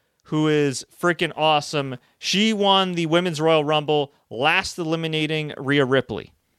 who is freaking awesome. She won the Women's Royal Rumble, last eliminating Rhea Ripley.